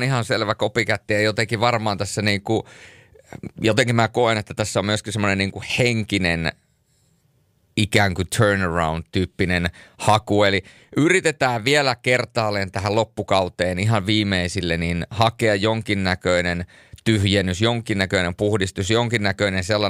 ihan selvä kopikätti ja jotenkin varmaan tässä niin kuin, jotenkin mä koen, että tässä on myöskin semmoinen niin kuin henkinen ikään kuin turnaround-tyyppinen haku. Eli yritetään vielä kertaalleen tähän loppukauteen ihan viimeisille niin hakea jonkinnäköinen tyhjennys, jonkinnäköinen puhdistus, jonkinnäköinen sellainen,